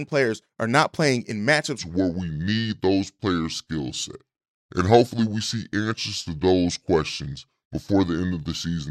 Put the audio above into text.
players are not playing in matchups where we need those players' skill set. And hopefully, we see answers to those questions before the end of the season